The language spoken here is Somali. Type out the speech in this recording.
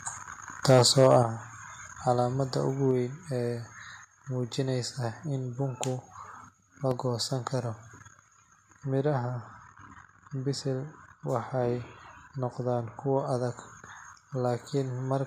taas oo ah calaamadda ugu weyn ee muujinaysa in bunka la goosan karo. Midhaha bisil waxay noqonayaan kuwo adag, laakiin